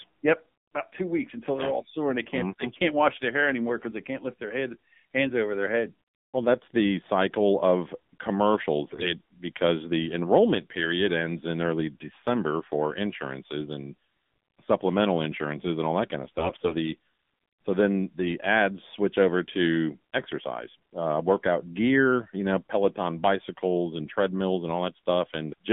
Yep, about two weeks until they're yeah. all sore and they can't mm-hmm. they can't wash their hair anymore because they can't lift their head hands over their head. Well, that's the cycle of commercials. It because the enrollment period ends in early December for insurances and supplemental insurances and all that kind of stuff. So the so then the ads switch over to exercise, uh, workout gear, you know, Peloton bicycles and treadmills and all that stuff, and gym